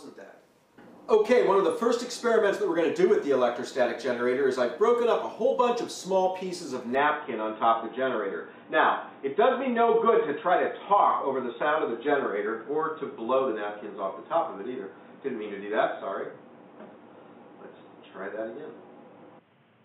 wasn't that. Okay, one of the first experiments that we're going to do with the electrostatic generator is I've broken up a whole bunch of small pieces of napkin on top of the generator. Now, it does me no good to try to talk over the sound of the generator or to blow the napkins off the top of it either. Didn't mean to do that, sorry. Let's try that again.